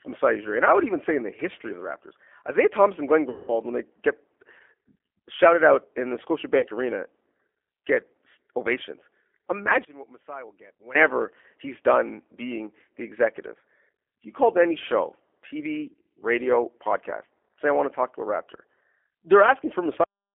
It's Masai Ujiri. And I would even say in the history of the Raptors, Isiah Thomas and Glen Grunwald, when they get shouted out in the Scotiabank Arena, get ovations. Imagine what Masai will get whenever he's done being the executive. If you called any show, TV, radio, podcast, say I want to talk to a Raptor, they're asking for Masai Ujiri